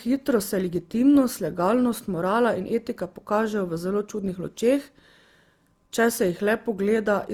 hitro se legitimnost, legalnost, morala in etika pokažejo v zelo čudnih lučeh, če se jih le pogleda